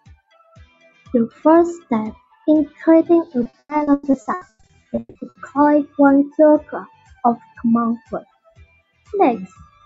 The first step in creating a biolarvicide is to collect one kilogram of kemang fruit. Next,